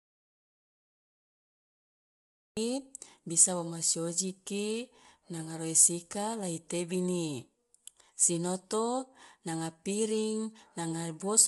ngoe, moi bisa wo ma si ojiki nanga roese ika la i tebini, sinoto nanga piring, nanga bosoko